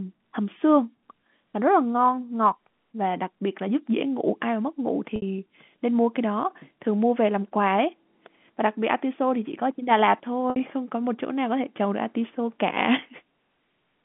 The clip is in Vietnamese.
hầm xương và rất là ngon ngọt và đặc biệt là giúp dễ ngủ ai mà mất ngủ thì nên mua cái đó thường mua về làm quà ấy và đặc biệt atiso thì chỉ có trên Đà Lạt thôi không có một chỗ nào có thể trồng được atiso cả